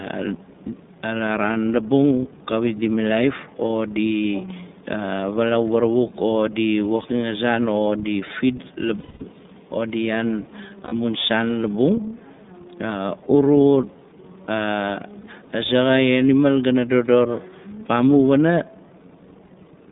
Labung kawit di milaif, o di valaau varauk, o di woking a zaan, o di fit labung, o di iyaan amun labung. Uru, azaxai enimal gana dodor pamu wana,